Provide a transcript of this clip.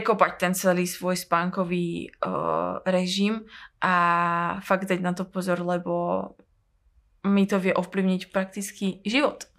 prekopať ten celý svoj spánkový uh, režim a fakt dať na to pozor, lebo mi to vie ovplyvniť prakticky život.